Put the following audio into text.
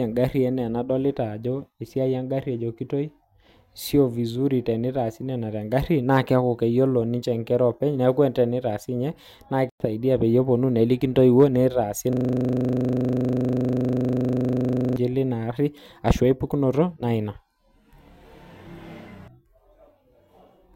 enkisui enye kisaidia sii ajo keeku ore ake peyie idip sukuul naa kepuo newosh intokiting olarangi enaa sahi engari tenebo ake kulie kumok neyiolou kulie tokiting kumok nailepunye enye